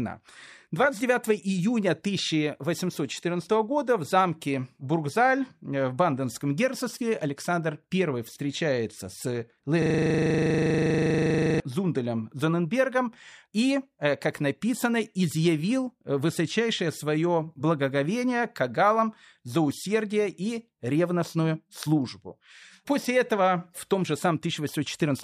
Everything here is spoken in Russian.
29 июня 1814 года в замке Бургзаль э, в Банденском герцогстве Александр I встречается с Лезером Зунделем Зоненбергом и, как написано, изъявил высочайшее свое благоговение кагалам за усердие и ревностную службу. После этого в том же самом 1814